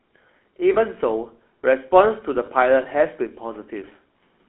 even so response to the pilot has been positive